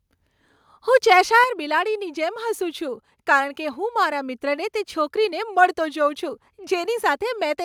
હું ચેશાયર બિલાડીની જેમ હસું છું કારણ કે હું મારા મિત્રને તે છોકરીને મળતો જોઉં છું, જેની સાથે મેં